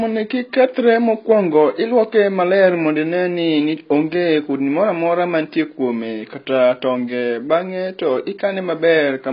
kik kethre mokuongo iluoke maler mondo ineni onge kudni moro mora mantie kuome kata tonge bange to ikane maber